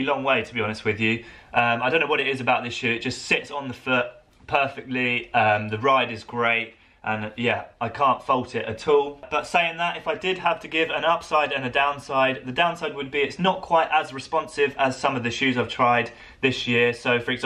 long way to be honest with you. Um, I don't know what it is about this shoe, it just sits on the foot perfectly. Um, the ride is great. And yeah, I can't fault it at all. But saying that, if I did have to give an upside and a downside, the downside would be it's not quite as responsive as some of the shoes I've tried this year. So for